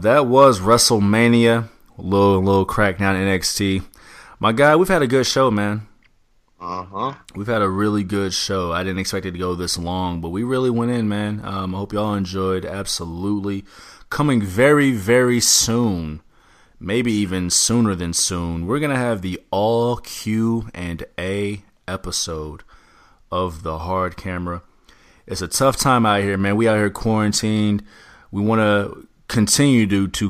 that was WrestleMania. Little little crackdown NXT. My guy, we've had a good show, man. Uh huh. We've had a really good show. I didn't expect it to go this long, but we really went in, man. Um, I hope y'all enjoyed. Absolutely. Coming very, very soon maybe even sooner than soon, we're going to have the all Q and A episode of the Hard Camera. It's a tough time out here, man. We out here quarantined. We want to continue to to